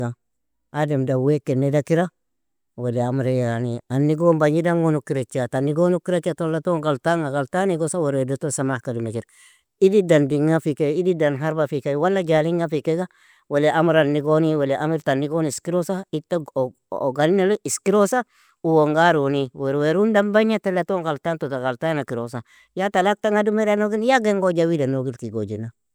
adam daweak eneda kira, ولي امر yani anni gon bagnid an gon ukkirecha, tani gon ukkirecha tala ton galtanga galtan igosa werwea do ton samahka dumikire. Iddi dan dinga kega, iddi dan harba fi kega, wala jalinga fi kega, ولي امر ani goni, ولي امر tni gon iskirosa, idtta ug_ ugani log iskirosa uwongar uni, werwear undan bagna tala ton galtan tota galtana kirosa, ya talag tanga dumeda nogin, ya gengoja wida nogil tigojina.